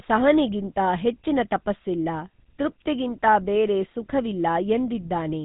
ಸಹನೆಗಿಂತ ಹೆಚ್ಚಿನ ತಪಸ್ಸಿಲ್ಲ, ತೃಪ್ತಿಗಿಂತ ಬೇರೆ ಸುಖವಿಲ್ಲ ಎಂದಿದ್ದಾನೆ.